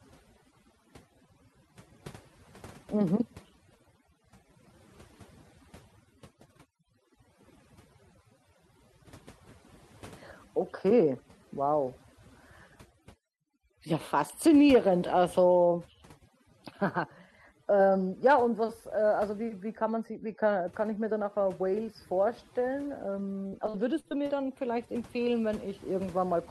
Mhm. Okay, wow. Ja, faszinierend. Also, ähm, ja, und was, äh, also wie, wie kann man sich, wie kann, kann ich mir dann nachher Wales vorstellen? Ähm, also würdest du mir dann vielleicht empfehlen, wenn ich irgendwann mal